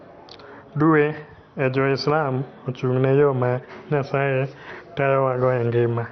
Dwe e jo-Islam ochung'ne yo ma Nyasaye tayowago e ngima.